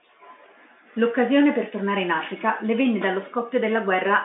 L'occasione per tornare in Africa le venne dallo scoppio della guerra